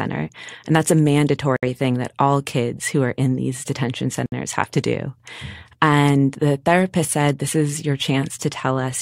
center. And that's a mandatory thing that all kids who are in these detention centers have to do. And the therapist said, This is your chance to tell us